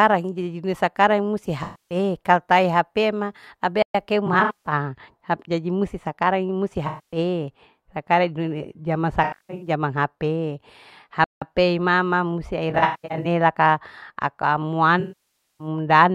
ini jadi dunia sakarang ini musti hp kau tae hp ma tabea keu mata hp jadi musti sakarang ini musti sakarang jaman sakarang ini jaman hp. Hp imama musti erahe iya ne laka aka muana mundana